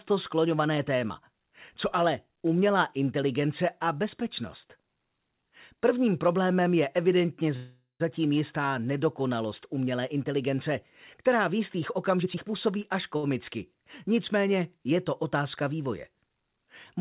skloňované téma. Co ale umělá inteligence a bezpečnost? Prvním problémem je evidentně zatím jistá nedokonalost umělé inteligence, která v jistých okamžicích působí až komicky. Nicméně je to otázka vývoje.